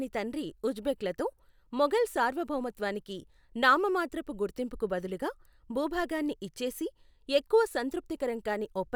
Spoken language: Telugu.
తండ్రి ఉజ్బెక్లతో, మొఘల్ సార్వభౌమత్వానికి నామమాత్రపు గుర్తింపుకు బదులుగా భూభాగాన్ని ఇచ్చేసి, ఎక్కువ సంతృప్తికరం కాని